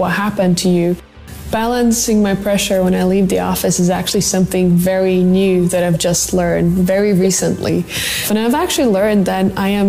what happened to you." Balancing my pressure when I leave the office is actually something very new that I've just learned very recently. And I've actually learned that I am